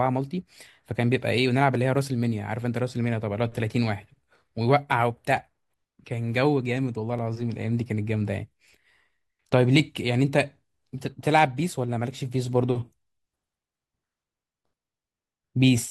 مالتي فكان بيبقى ايه ونلعب اللي هي راس المنيا عارف انت راس المنيا طبعا اللي هو 30 واحد ويوقع وبتاع كان جو جامد والله العظيم الايام دي كانت جامده يعني طيب ليك يعني انت بت- بتلعب بيس ولا مالكش في بيس برضو بيس